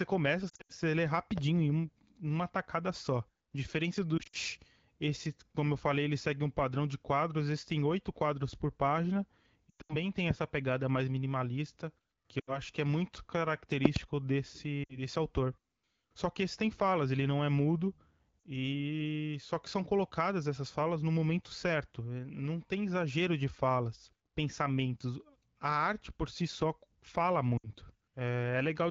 você começa, você, você lê rapidinho, em um, uma tacada só. Diferença do Shhh, esse, como eu falei, ele segue um padrão de quadros. Esse tem oito quadros por página e também tem essa pegada mais minimalista, que acho que é muito característico desse, desse autor. Só que esse tem falas, ele não é mudo, e só que são colocadas essas falas no momento certo. Não tem exagero de falas, pensamentos. A arte por si só fala muito. É, é legal